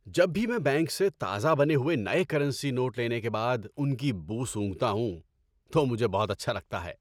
جب بھی میں بینک سے تازہ بنے ہوئے نئے کرنسی نوٹ لینے کے بعد ان کی بو سونگھتا ہوں تو مجھے بہت اچھا لگتا ہے۔